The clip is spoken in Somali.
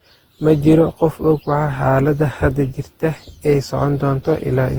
Ma jiro qof og waxa xaaladda hadda jirta ay socon doonto ilaa